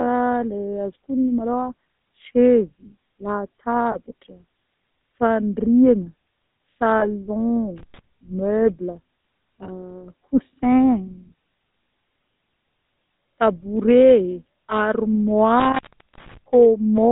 le azoko ognona malôha: sezy, latabatra, fandriagna, salon, meuble, coussin, tabouret, armoira, comody.